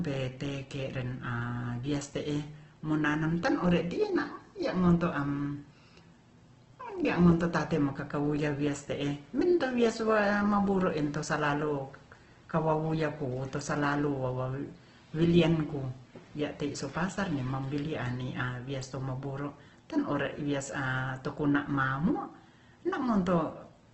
pete kere awias te'e monanam tan ore tina ya moto am tiamo tatim mokakau yen wias te'e winta wias wa maboro ento salalu kawawuya ku to salalu wilian ku ya ti supasar ne mambilian ani a wiaso maboro tan ore wias a tu kuna mamu no monto